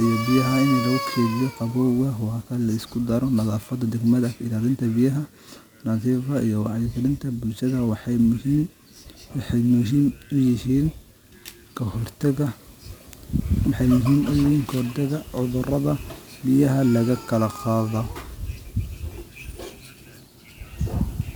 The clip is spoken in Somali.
wacyi galinta bulshada, waxeey muhiim uyihiin kahor taga.